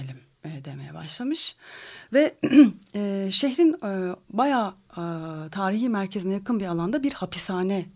e, demeye başlamış. Ve e, şehrin e, bayağı e, tarihi merkezine yakın bir alanda bir hapishane